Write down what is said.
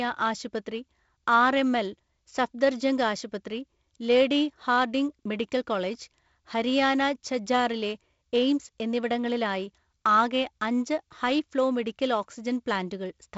ആശുപത്രി ആര്‍.എം.എല്‍., സഫ്ദര്ജംഗ് ആശുപത്രി, Lady Hardinge medical‍ college, Haryana ഝജ്ജാറിലെ എയിംസ് എന്നിവിടങ്ങളിലായി ആകെ അഞ്ച് ഹൈ ഫ്ളോ മെഡിക്കല്‍ ഓക്സിജന്‍ പ്ലാന്റുകള്‍